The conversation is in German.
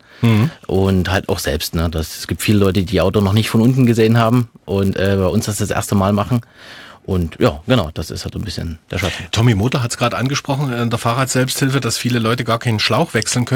Mhm. Und halt auch selbst. Ne? Das, es gibt viele Leute, die Auto noch nicht von unten gesehen haben und äh, bei uns das das erste Mal machen. Und ja, genau, das ist halt ein bisschen der Schatten. Tommy Motor hat es gerade angesprochen in der Fahrradselbsthilfe, dass viele Leute gar keinen Schlauch wechseln